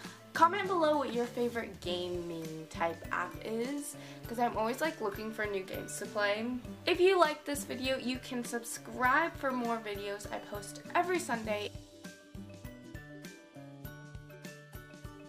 Comment below what your favorite gaming type app is because I'm always like looking for new games to play. If you like this video, you can subscribe for more videos I post every Sunday.